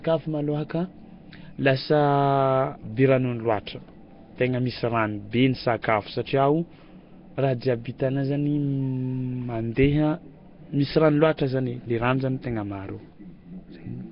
sakafo malôha ka lasa be ragnony loatra tegna misy ragno be ny sakafo satria o raha jiaby hitana zany mandeha misy loatra zany le rano zany tegna maro, zay.